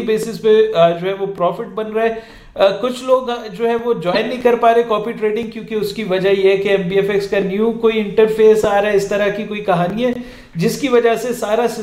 basis पे जो है वो प्रॉफिट बन रहा है कुछ लोग जो है वो ज्वाइन नहीं कर पा रहे कॉपी ट्रेडिंग क्योंकि उसकी वजह यह है कि एम का न्यू कोई इंटरफेस आ रहा है इस तरह की कोई कहानी है जिसकी वजह से सारा